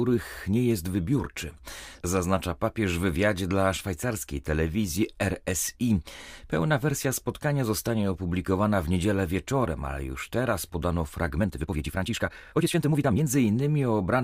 niektórych nie jest wybiórczy, zaznacza papież w wywiadzie dla szwajcarskiej telewizji RSI. Pełna wersja spotkania zostanie opublikowana w niedzielę wieczorem, ale już teraz podano fragmenty wypowiedzi Franciszka, Ojciec Święty mówi tam m.in. o obranym